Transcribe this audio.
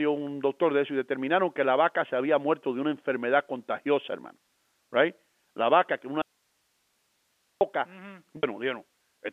un doctor de eso, y determinaron que la vaca se había muerto de una enfermedad contagiosa, hermano. ¿Right? La vaca, que loca. Bueno, dijeron, esta